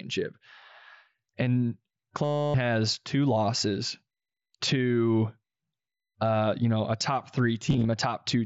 championship. And has two losses to, uh, you know, a top three team, a top two